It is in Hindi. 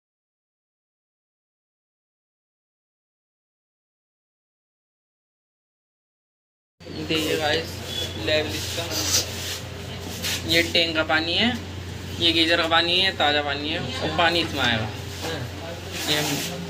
ये टैंक का पानी है ये गीजर का पानी है ताज़ा पानी है और पानी इसमें आएगा ये